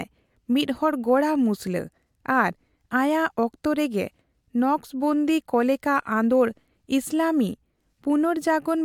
ᱢᱤᱫᱦᱚᱲ ᱜᱚᱸᱲᱟ ᱢᱩᱥᱞᱟᱹ ᱟᱨ ᱟᱭᱟᱜ ᱚᱠᱛᱚᱨᱮᱜᱮ ᱱᱚᱠᱚᱥᱵᱚᱱᱫᱤ ᱠᱚᱞᱮᱠᱟ ᱟᱸᱫᱳᱲ ᱤᱥᱞᱟᱢᱤ ᱯᱩᱱᱚᱨᱡᱟᱜᱚᱱᱵᱟᱹᱫᱤ